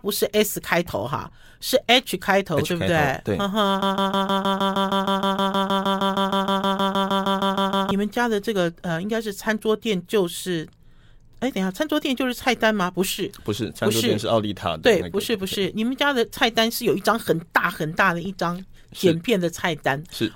不是 S 开头哈，是 H 开头，对不对？对，哈哈。你们家的这个呃，应该是餐桌店，就是。哎，等一下，餐桌店就是菜单吗？不是，不是，不是，是奥利塔。对，不是，不是，你们家的菜单是有一张很大很大的一张简便的菜单。是，